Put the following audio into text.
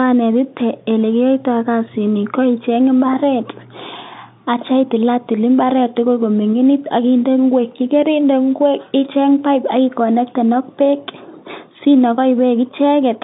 anetite olekinyoito kasini ko icheng imbaret akityo itilatil imbaret koming'init ak inde ing'wek yekorinde ngwek icheng pipe ak ikonekten ak beek sinokoi beek icheket